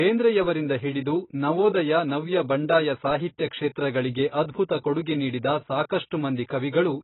ಬೇಂದ್ರೆಯವರಿಂದ ಹಿಡಿದು ನವೋದಯ ನವ್ಯ ಬಂಡಾಯ ಸಾಹಿತ್ಯ ಕ್ಷೇತ್ರಗಳಿಗೆ ಅದ್ಭುತ ಕೊಡುಗೆ ನೀಡಿದ ಸಾಕಷ್ಟು ಮಂದಿ ಕವಿಗಳು